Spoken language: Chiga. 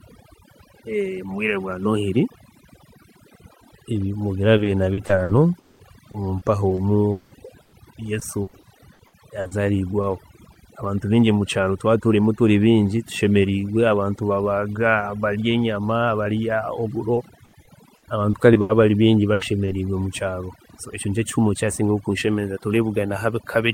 mubwiire bwa nohiri mubiro abiri nabitaano omu mpaha omu Yesu yazaarirweho, abantu bingi mukyaaro turaba turimu turi bingi tushemeriirwe, abantu babaaga, barya enyama, barya oburo, abantu kare bakaba bari bingi bashemeriirwe mukyaaro, so ekyo nikyo kihuumuro ekirasingayo kunshemeza tureebugana nkaba